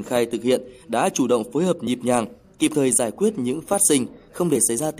khai thực hiện đã chủ động phối hợp nhịp nhàng, kịp thời giải quyết những phát sinh, không để xảy ra